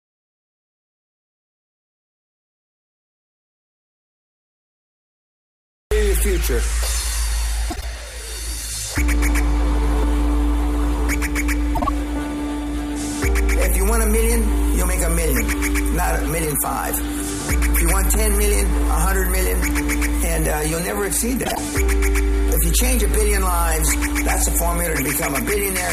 you your future. If you want a million, you'll make a million, not a million five. If you want 10 million, 100 million, and uh, you'll never exceed that. If you change a billion lives, that's a formula to become a billionaire